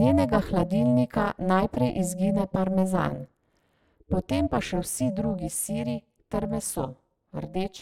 njenega hladilnika najprej izgine parmezan, potem pa še vsi drugi siri ter meso, rdeče